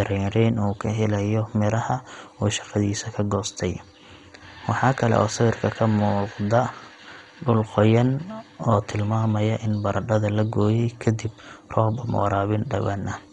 raynrayn uu ka helayo midhaha uu shaqadiisa ka goostay. Waxa kale oo sawirka ka muuqda dhul qoyan oo tilmaamaya in baradhada la gooyay kaddib roob ama waraabin dhawaan ah,